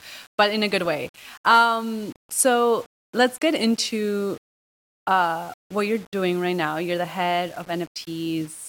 but in a good way. Um, so let's get into uh, what you're doing right now. You're the head of NFTs